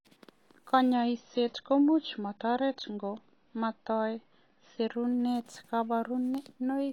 Kanyoiset ko much ma toret ngo matoi sirunet kabarunoik.